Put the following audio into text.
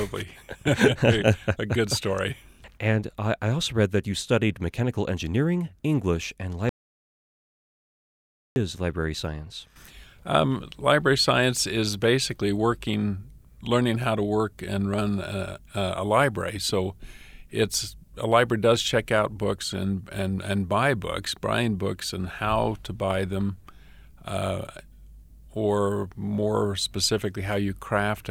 a good story. And I, I also read that you studied mechanical engineering, English, and library is library science? Um, library science is basically working learning how to work and run a, a library. So it's a library does check out books and, and, and buy books, buying books and how to buy them, uh, or more specifically, how you craft a